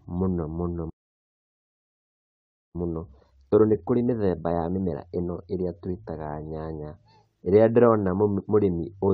mũno mũno mũno, tondũ nĩ kũrĩ mĩthemba ya mĩmera ĩno ĩrĩa twĩtaga nyanya, ĩrĩa ndĩrona mũrĩmi